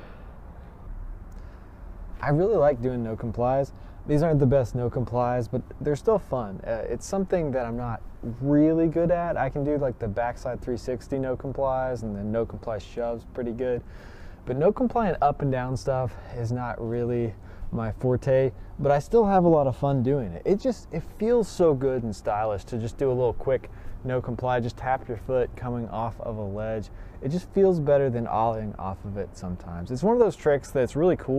I really like doing no complies. These aren't the best no complies, but they're still fun. Uh, it's something that I'm not really good at. I can do like the backside 360 no complies and then no comply shoves pretty good. But no complying up and down stuff is not really my forte, but I still have a lot of fun doing it. It just, it feels so good and stylish to just do a little quick no comply, just tap your foot coming off of a ledge. It just feels better than ollieing off of it sometimes. It's one of those tricks that's really cool,